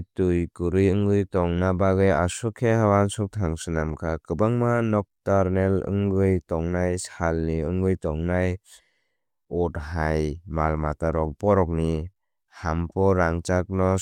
twi kwrwi wngwi tongna bagwi aswk khe wansukthang swnamkha. Kwbangma nocturnal wngwi tongnai salni wngwi tongnai ut hai malmatarok bohrokni humpo rangchakno